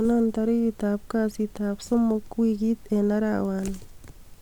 konon tarigit ab kasit ab somok wigit en arawani